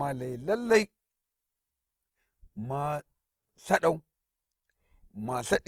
ma layi lalle ma lthadau ma